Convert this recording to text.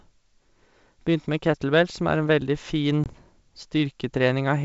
begynte med kettlebells, som er en veldig fin styrketrening av